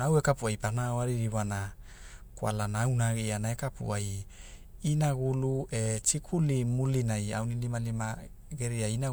au e kapu ai pana ao aririwana, kwalana auna agiana e kapu ai inagulu e tikuli mulinai aunilimalima geria inagulu